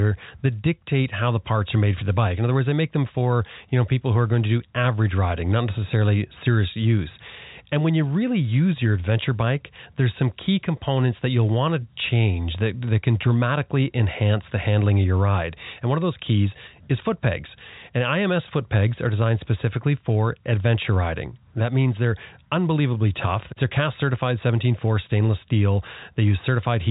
that dictate how the parts are made for the bike. In other words, they make them for, you know, people who are going to do average riding, not necessarily serious use. And when you really use your adventure bike, there's some key components that you'll want to change that, that can dramatically enhance the handling of your ride. And one of those keys is foot pegs. And IMS foot pegs are designed specifically for adventure riding. That means they're unbelievably tough. They're cast certified 174 stainless steel. They use certified heat